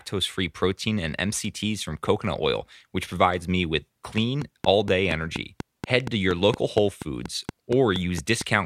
lactose free protein and MCTs from coconut oil, which provides me with clean, all day energy. Head to your local Whole Foods or use discount